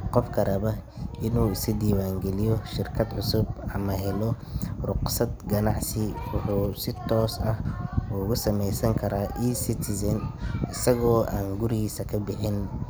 qofka raba inuu iska diiwaangeliyo shirkad cusub ama helo rukhsad ganacsi wuxuu si toos ah uga samayn karaa eCitizen isagoo aan gurigiisa ka bixin.